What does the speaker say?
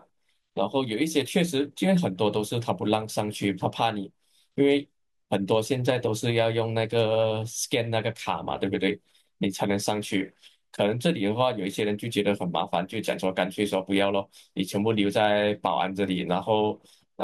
然后有一些确实，因为很多都是他不让上去，他怕你，因为很多现在都是要用那个 scan 那个卡嘛，对不对？你才能上去。可能这里的话，有一些人就觉得很麻烦，就讲说干脆说不要咯，你全部留在保安这里，然后